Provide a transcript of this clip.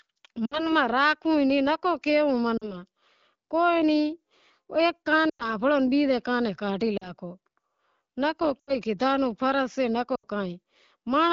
ماں راکھنڑو ئی ناں کوئی نیں ایک کانیں ہنبھڑو بیزے کانیں کاڈھی ناکھو، نکو کیدھاں رو فرض سے نکو کائیں، مانڑاں